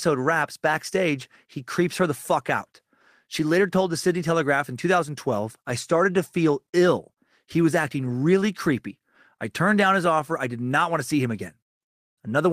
wraps backstage, he creeps her the fuck out. She later told the Sydney Telegraph in 2012 I started to feel ill. He was acting really creepy. I turned down his offer. I did not want to see him again. Another